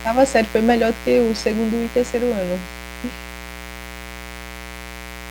oitava série foi melhor do que o segundo e terceiro ano.